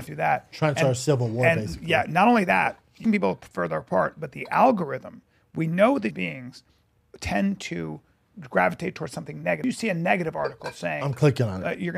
to do that. Trying to start civil war, and basically. Yeah, not only that, you're people further apart, but the algorithm, we know that beings tend to gravitate towards something negative. you see a negative article saying, I'm clicking on it, uh, you're